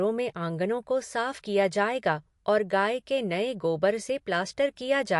में आंगनों को साफ किया जाएगा और गाय के नए गोबर से प्लास्टर किया